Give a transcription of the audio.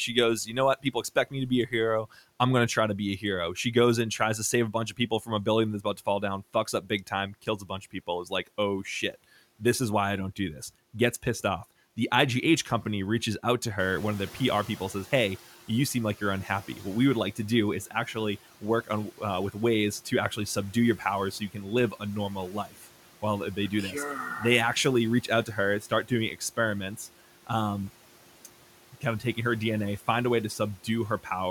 she goes, You know what? People expect me to be a hero. I'm going to try to be a hero. She goes and tries to save a bunch of people from a building that's about to fall down, fucks up big time, kills a bunch of people, is like, Oh shit, this is why I don't do this. Gets pissed off. The IGH company reaches out to her. One of the PR people says, Hey, you seem like you're unhappy. What we would like to do is actually work on uh, with ways to actually subdue your powers so you can live a normal life while they do this. They actually reach out to her, start doing experiments. Um, kind of taking her DNA, find a way to subdue her